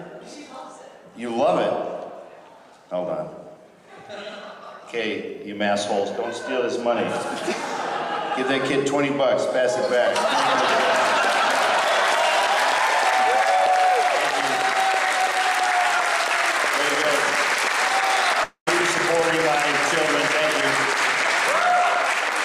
You love it. Hold on. Okay, you massholes, don't steal his money. Give that kid 20 bucks, pass it back. Thank you. Thank you for supporting my children, thank you.